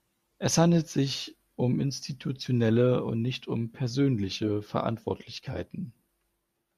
Es handelt sich um institutionelle und nicht um persönliche Verantwortlichkeiten.